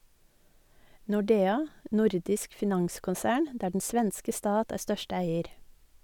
Nordea, nordisk finanskonsern, der den svenske stat er største eier.